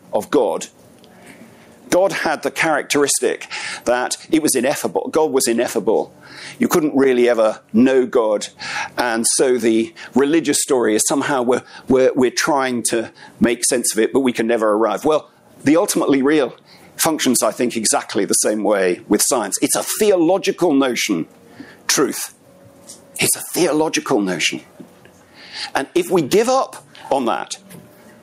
of God. God had the characteristic that it was ineffable. God was ineffable. You couldn't really ever know God. And so the religious story is somehow we're, we're, we're trying to make sense of it, but we can never arrive. Well, the ultimately real functions, I think, exactly the same way with science. It's a theological notion, truth. It's a theological notion. And if we give up on that,